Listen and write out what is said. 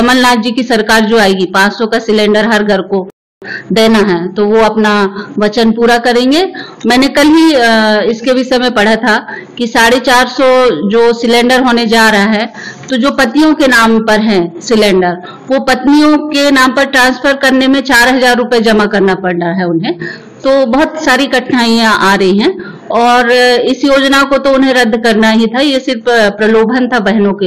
कमलनाथ जी की सरकार जो आएगी 500 का सिलेंडर हर घर को देना है तो वो अपना वचन पूरा करेंगे मैंने कल ही इसके विषय में पढ़ा था कि साढ़े चार सौ जो सिलेंडर होने जा रहा है तो जो पतियों के नाम पर है सिलेंडर वो पत्नियों के नाम पर ट्रांसफर करने में चार हजार रुपये जमा करना पड़ रहा है उन्हें तो बहुत सारी कठिनाइयाँ आ रही हैं और इस योजना को तो उन्हें रद्द करना ही था ये सिर्फ प्रलोभन था बहनों के